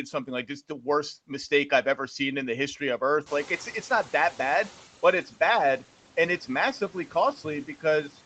something like this: the worst mistake I've ever seen in the history of Earth." Like it's it's not that bad, but it's bad and it's massively costly because